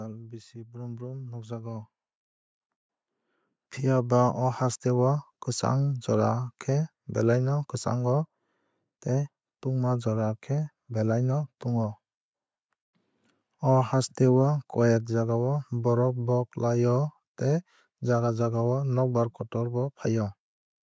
bisi brum brum nukjago. Phiaba o haste o kwchang jora khe belai no kwchango tei tungna jora o khe belai no tungo. O haste o koi ek jagao borof bo klai o tei jaga jagao nokbar kotor bo fai o.